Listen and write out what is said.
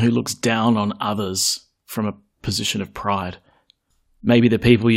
who looks down on others from a position of pride. Maybe the people you